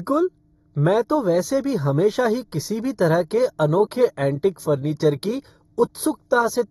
बिलकुल! मैं तो वैसे भी हमेशा ही किसी भी तरह के अनोखे एंटीक फ़र्नीचर की उत्सुकता से